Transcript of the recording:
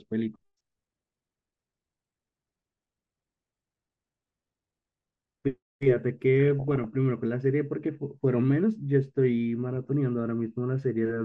películas. Fíjate que, bueno, primero con la serie porque fu- fueron menos, yo estoy maratoneando ahora mismo la serie de